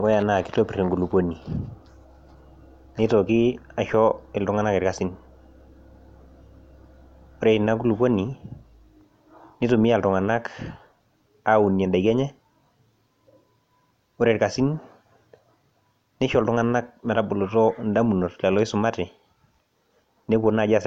dukuya naa kitopir enkulupuoni, nitoki aisho iltunganak irkasin. ore Ina kulupuoni, nitumia iltunganak aaunie daikin enye. ore irkasin, nisho iltunganak metaboloto damunot lelo oisumate, nepuo naaji aas